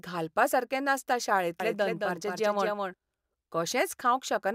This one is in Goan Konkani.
घालपासारकें नासता शाळेंतलें दनपारचें जेवण, कशेंच खावंक शकना